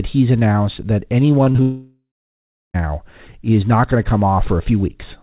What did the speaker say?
that he's announced that anyone who's now is not going to come off for a few weeks